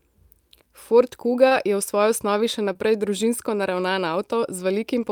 Ford kuga je v svoji osnovi še naprej družinsko naravnan avto, z velikim